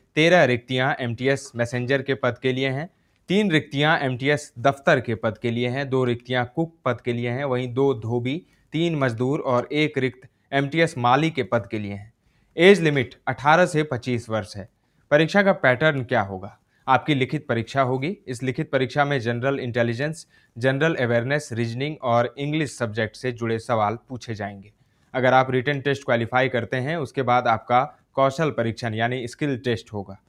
13 रिक्तियां MTS messenger के पद के लिए हैं तीन रिक्तियां एमटीएस दफ्तर के पद के लिए हैं दो रिक्तियां कुक पद के लिए हैं वहीं दो धोबी तीन मजदूर और एक रिक्त एमटीएस माली के पद के लिए हैं एज लिमिट 18 से 25 वर्ष है परीक्षा का पैटर्न क्या होगा आपकी लिखित परीक्षा होगी इस लिखित परीक्षा में general intelligence general awareness reasoning और इंग्लिश सब्जेक्ट से जुड़े सवाल पूछे जाएंगे अगर आप रिटर्न टेस्ट क्वालिफाई करते हैं उसके बाद आपका कौशल परीक्षण यानी स्किल टेस्ट होगा